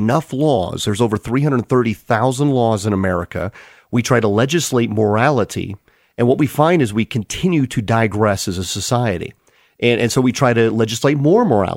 enough laws, there's over 330,000 laws in America. We try to legislate morality, and what we find is we continue to digress as a society. And, and so we try to legislate more